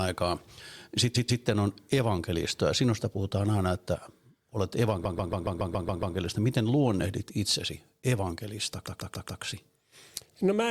aikaan. Sitten on evankelista ja sinusta puhutaan aina, että olet evankelista. Miten luonnehdit itsesi evankelistaksi? No mä